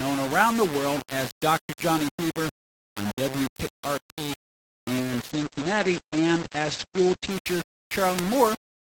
known around the world as Dr. Johnny Fever on WKRP in Cincinnati, and as school teacher Charlie Moore